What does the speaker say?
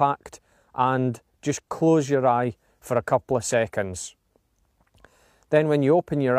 impact and just close your eye for a couple of seconds. Then when you open your